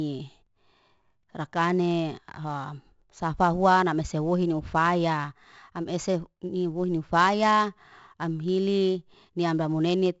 Rakane hom safa huan am mesewohi nyufaya, am ese hu < wohi nyufaya am hili ni amba monenete